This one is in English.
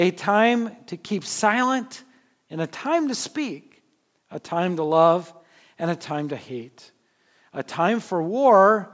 a time to keep silent, and a time to speak, a time to love, and a time to hate, a time for war,